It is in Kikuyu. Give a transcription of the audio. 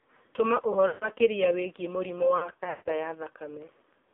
Toma ũhoro makĩria wĩgiĩ mũrimũ wa kanja ya thakame